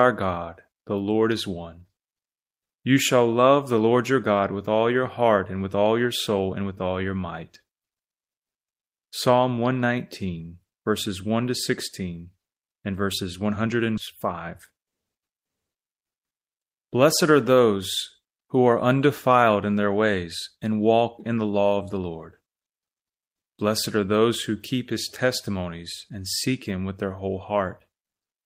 our God, the Lord is one. You shall love the Lord your God with all your heart and with all your soul and with all your might. Psalm 119, verses 1 to 16, and verses 104 verse 5. Blessed are those who are undefiled in their ways and walk in the law of the Lord. Blessed are those who keep his testimonies and seek him with their whole heart,